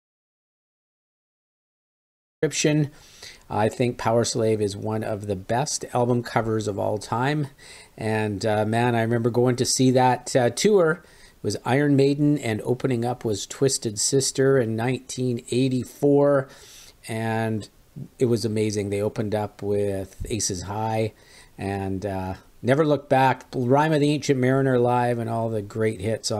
description i think powerslave is one of the best album covers of all time and uh, man i remember going to see that uh, tour it was iron maiden and opening up was twisted sister in 1984 and it was amazing. They opened up with Aces High and uh, Never Look Back, Rime of the Ancient Mariner Live, and all the great hits